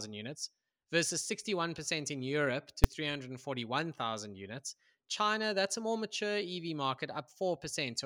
units versus 61% in Europe to 341,000 units China, that's a more mature EV market, up 4% to